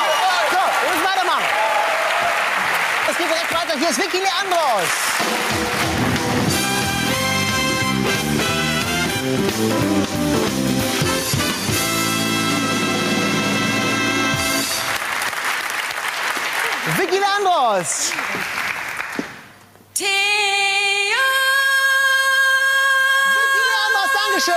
Hasselhoff. So, wir müssen weitermachen. Es geht direkt weiter. Hier ist Vicky Leandros. Vicky Leandros.